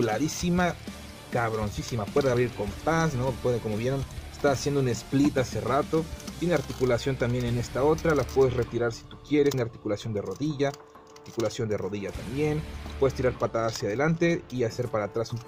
articuladísima. Cabroncísima. Puede abrir compás, ¿no? Puede, como vieron, está haciendo un split hace rato. Tiene articulación también en esta otra. La puedes retirar si tú quieres. Tiene articulación de rodilla articulación de rodilla también. Puedes tirar patada hacia adelante y hacer para atrás un